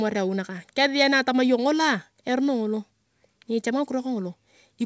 awi nakang naka. kesiyan ayong tamaa ngoloa, ereno ngolo, nicham ngakiro kangolo.